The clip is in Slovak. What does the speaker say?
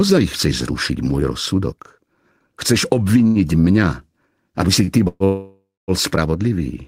Naozaj chceš zrušiť môj rozsudok? Chceš obviniť mňa, aby si ty bol spravodlivý?